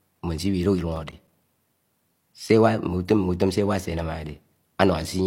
mbọn se íwí-dúk llùng ade. Mme ùtọm, mme utom se ewá áse ánám adédé anọ nsiyie